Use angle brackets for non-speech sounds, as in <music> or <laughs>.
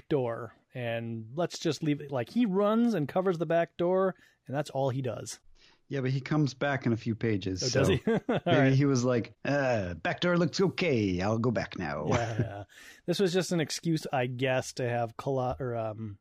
door, and let's just leave it like he runs and covers the back door, and that's all he does. Yeah, but he comes back in a few pages. Oh, so does he? <laughs> maybe right. he was like, uh, door looks okay. I'll go back now. yeah, this was just an excuse, I guess, to have colla- or um,